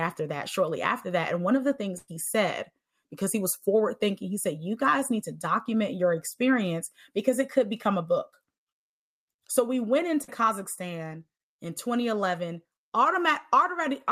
after that, shortly after that. And one of the things he said, because he was forward thinking, he said, You guys need to document your experience because it could become a book. So we went into Kazakhstan in 2011, automatic, already,